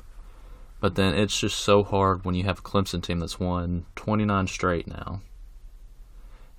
But then it's just so hard when you have a Clemson team that's won 29 straight now.